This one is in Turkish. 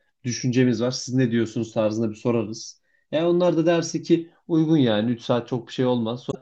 düşüncemiz var. Siz ne diyorsunuz tarzında bir sorarız. Yani onlar da derse ki uygun yani 3 saat çok bir şey olmaz. Sonuçta